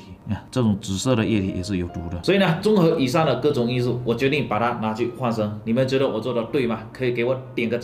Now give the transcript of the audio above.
这种紫色的液体也是有毒的，所以呢，综合以上的各种因素，我决定把它拿去换生。你们觉得我做的对吗？可以给我点个